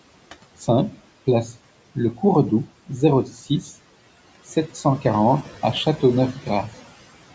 cinq place Le Courredou, zéro six, sept cent quarante à Châteauneuf-Grasse